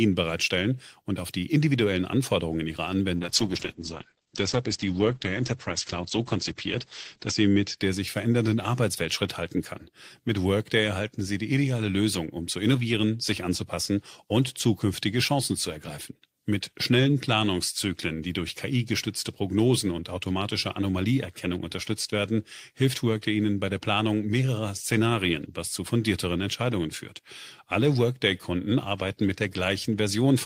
bereitstellen und auf die individuellen Anforderungen ihrer Anwender zugeschnitten sein. Deshalb ist die Workday Enterprise Cloud so konzipiert, dass sie mit der sich verändernden Arbeitswelt Schritt halten kann. Mit Workday erhalten Sie die ideale Lösung, um zu innovieren, sich anzupassen und zukünftige Chancen zu ergreifen. Mit schnellen Planungszyklen, die durch KI-gestützte Prognosen und automatische Anomalieerkennung unterstützt werden, hilft Workday Ihnen bei der Planung mehrerer Szenarien, was zu fundierteren Entscheidungen führt. Alle Workday-Kunden arbeiten mit der gleichen Version